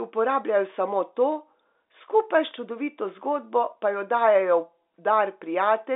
uporabljajo samo to, skupaj s čudovito zgodbo pa jo dajejo v dar prijateljem